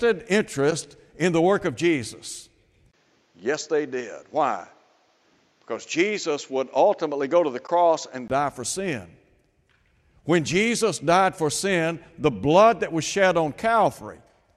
interest in the work of Jesus? Yes, they did. Why? Because Jesus would ultimately go to the cross and die for sin. When Jesus died for sin, the blood that was shed on Calvary